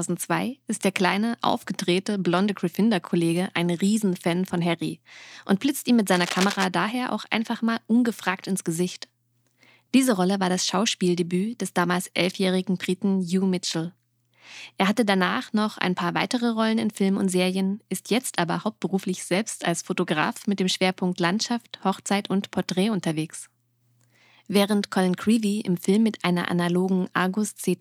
2002 ist der kleine, aufgedrehte, blonde Gryffindor-Kollege ein Riesenfan von Harry und blitzt ihm mit seiner Kamera daher auch einfach mal ungefragt ins Gesicht. Diese Rolle war das Schauspieldebüt des damals elfjährigen Briten Hugh Mitchell. Er hatte danach noch ein paar weitere Rollen in Filmen und Serien, ist jetzt aber hauptberuflich selbst als Fotograf mit dem Schwerpunkt Landschaft, Hochzeit und Porträt unterwegs. Während Colin Creevy im Film mit einer analogen Argus C3